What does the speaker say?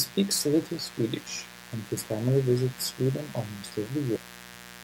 speaks a little Swedish, and his family visits Sweden almost every year.